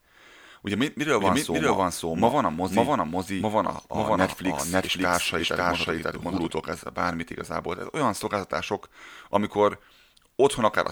Ugye miről van szó ma? Ma van a mozi, ma van a, a Netflix és társai, tehát mondhatok itt hulutok, ez bármit igazából. Tehát olyan szolgáltatások, amikor otthon akár a